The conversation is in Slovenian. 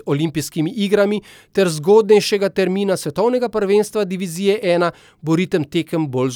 olimpijskimi igrami ter zgodnejšega termina svetovnega prvenstva divizije I bo ritem tekem bolj